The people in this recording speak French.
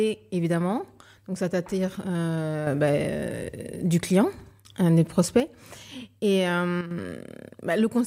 évidemment, donc ça t'attire bah, du client un des prospects. Et euh, bah, le conseil